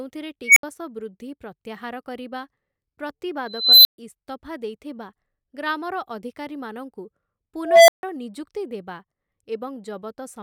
ଯେଉଁଥିରେ ଟିକସ ବୃଦ୍ଧି ପ୍ରତ୍ୟାହାର କରିବା, ପ୍ରତିବାଦ ଇସ୍ତଫା ଦେଇଥିବା ଗ୍ରାମର ଅଧିକାରୀମାନଙ୍କୁ ନିଯୁକ୍ତି ଦେବା ଏବଂ ଜବତ